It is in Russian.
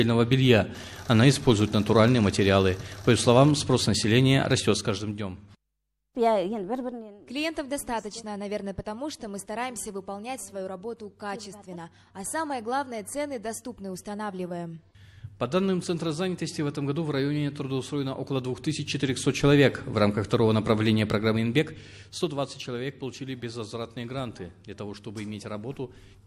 белья. Она использует натуральные материалы. По ее словам, спрос населения растет с каждым днем. Клиентов достаточно, наверное, потому что мы стараемся выполнять свою работу качественно. А самое главное, цены доступны устанавливаем. По данным Центра занятости, в этом году в районе трудоустроено около 2400 человек. В рамках второго направления программы «Инбек» 120 человек получили безвозвратные гранты. Для того, чтобы иметь работу,